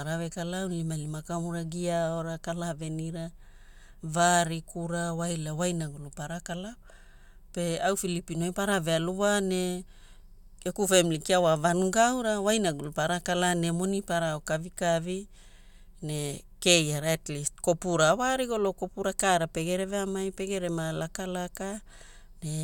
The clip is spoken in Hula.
para vekalaa aunilimalima kamura giaaora, kalavenira, varikura waila wainagulu para kalaa. Pe au Filipino ai parave alu wa ne geku family kia wa vanuga aura wainagulu para kalaa ne moni para ao kavikavi ne keiara at least kopura wa rigolo kopura kaara pegere veamai pegerema lakalaka ne